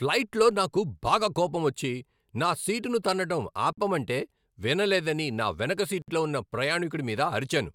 ఫ్లైట్లో నాకు బాగా కోపమొచ్చి, నా సీటును తన్నడం ఆపమంటే వినలేదని నా వెనుక సీట్లో ఉన్న ప్రయాణికుడి మీద అరిచాను.